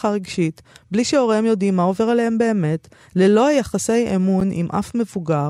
רגשית, בלי שהוריהם יודעים מה עובר עליהם באמת, ללא יחסי אמון עם אף מבוגר,